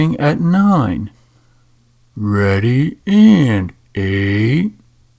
at 9. Ready and 8.